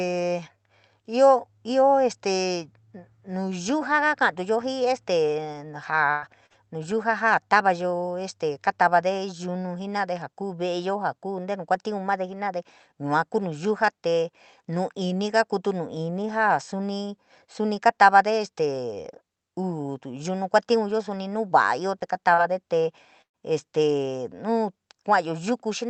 íoo íoo este nuyuja kakaiatuyo jii este naja nuyuja ja taayo este kaatava de yunujii jenade ja kuu veeyo jaa kuu ntenu kuatiu made jenade yua kuu nuyuja tea. Nuu ñin kutu ñuu inji jaa suni suni katavade este uu yunu kualtiunyo suni nu va’a ioo te kaa tavade te este nuu kudayo yuku xii